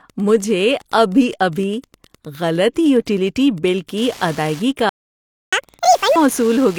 مجھے ابھی ابھی غلط یوٹیلیٹی بل کی ادائیگی کا ری فنڈ موصول ہو